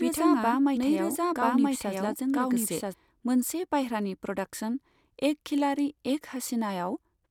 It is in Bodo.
बिथाङा नैरोजा बा मायथाइयाव गावनि फिसाज्लाजों लोगोसे मोनसे बायह्रानि प्र'डाक्शन "एक खिलाड़ी एक हसीना"आव